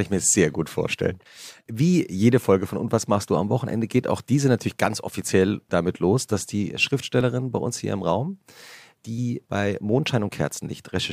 ich mir sehr gut vorstellen. Wie jede Folge von Und was machst du am Wochenende geht auch diese natürlich ganz offiziell damit los, dass die Schriftstellerin bei uns hier im Raum, die bei Mondschein und Kerzenlicht